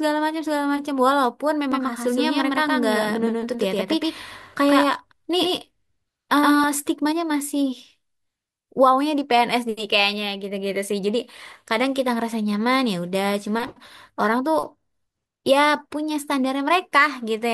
segala macam segala macam. Walaupun memang hasilnya mereka nggak menuntut ya, tapi kayak nih eh, stigmanya masih wownya di PNS nih kayaknya gitu-gitu sih. Jadi kadang kita ngerasa nyaman ya udah, cuma orang tuh ya punya standarnya mereka gitu